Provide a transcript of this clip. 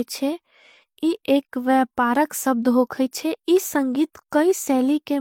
होगईच्छे इस एक वैपारक सब्द होगईच्छे इस संगीत कई। सेली के